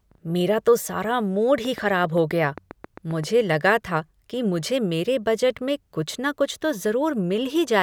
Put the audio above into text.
मेरा तो सारा मूड ही खराब हो गया। मुझे लगा था कि मुझे मेरे बजट में कुछ ना कुछ तो ज़रूर मिल ही